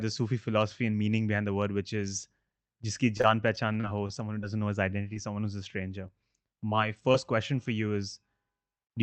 the Sufi philosophy and meaning behind the word, which is jiski jaan pehchan ho, someone who doesn't know his identity, someone who's a stranger. My first question for you is, do